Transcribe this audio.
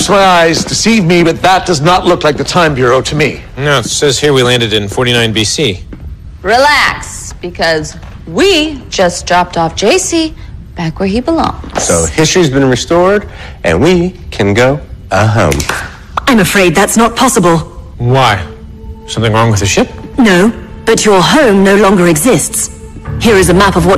my eyes deceive me, but that does not look like the Time Bureau to me. No, it says here we landed in 49 BC. Relax, because we just dropped off JC back where he belongs. So history's been restored, and we can go a uh, home. I'm afraid that's not possible. Why? Something wrong with the ship? No, but your home no longer exists. Here is a map of what